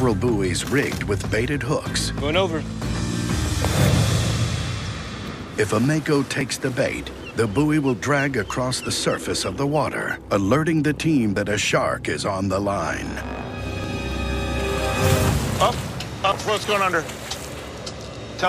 buoys rigged with baited hooks. Going over. If a mako takes the bait, the buoy will drag across the surface of the water, alerting the team that a shark is on the line. Up, oh, up, oh, What's going under.